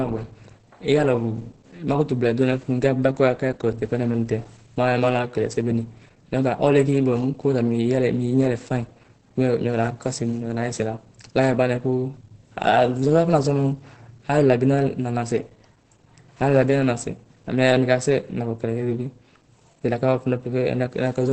mɔnabuɛ. Lyalɛɔbu ma kutu blayɛduɣa nɛfu nu kɛ bakʋɣa kɛa kɔ tɛkʋɛ nɛmɛ mute maɣa malee kelɛsɛ bene. Dɔŋka olɛ keyi bomu kɔtamini mieyalɛ fayi ku mia miafɔna kasemu miafɔna ɣɛsɛ la, Labuɛanɛ kʋu a du afɔ mazɔnu alɛla bi nanamasɛ. amɛɛ mikasɛ nafo kele ɛsɛdi kpekpe. Talakabua buaku nənə kəzɔ